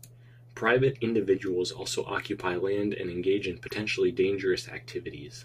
Private individuals also occupy land and engage in potentially dangerous activities.